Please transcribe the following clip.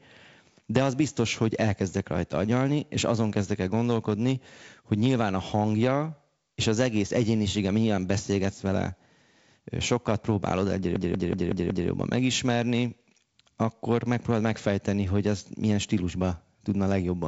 De az biztos, hogy elkezdek rajta agyalni, és azon kezdek el gondolkodni, hogy nyilván a hangja, és az egész egyénisége, milyen beszélgetsz vele, sokat próbálod egyre jobban megismerni, akkor megpróbálod megfejteni, hogy ez milyen stílusban tudna legjobban